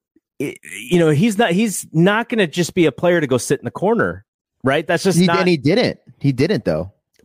it, you know he's not he's not going to just be a player to go sit in the corner, right? That's just he, not, and he didn't. He didn't though.